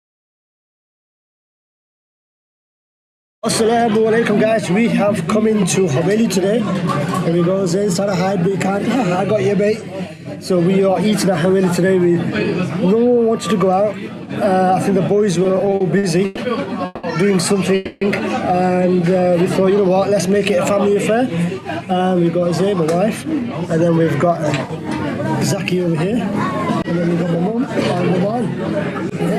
Assalamu alaikum guys, we have come into Haweli today and we go inside a hide can't, I got your mate. So we are eating at Haweli today. We no one wanted to go out. Uh, I think the boys were all busy doing something and uh, we thought you know what let's make it a family affair. And um, we've got Zay, my wife, and then we've got uh, Zakei over here. and then you got my mum and my mom.